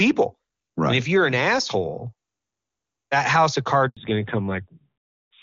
people. Right. And if you're an asshole, that house of cards is going to come like